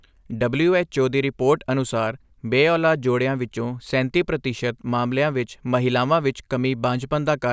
WHO ਦੀ report ਅਨੁਸਾਰ ਬੇਔਲਾਦ ਜੋੜਿਆਂ ਵਿੱਚੋਂ ਸੈਂਤੀ ਪ੍ਰਤੀਸ਼ਤ ਮਾਮਲਿਆਂ ਵਿੱਚ ਮਹਿਲਾਵਾਂ ਵਿੱਚ ਕਮੀ ਬਾਂਝਪਨ ਦਾ